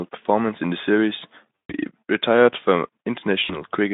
performance in the series, retired from international cricket.